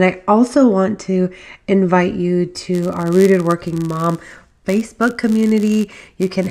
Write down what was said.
I also want to invite you to our Rooted Working Mom Facebook community. You can